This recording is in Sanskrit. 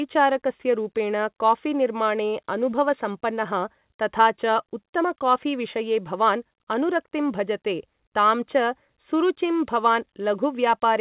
परिचारकस्य रूपेण कॉफीनिर्माणे अनुभवसंपन्नः तथा च उत्तमकॉफीविषये भवान् अनुरक्तिं भजते तां च सुरुचिं भवान् लघुव्यापारे